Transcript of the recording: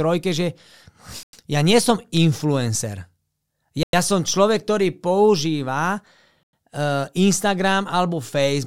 trojke, že ja nie som influencer. Ja som človek, ktorý používa uh, Instagram alebo Facebook,